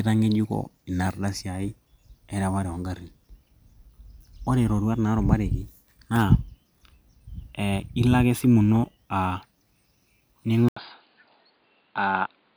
kaitang'ejuko ina ardasi ai ereware ongarrin ore iroruat naarubareki naa eh, ilo ake esimu ino ning'as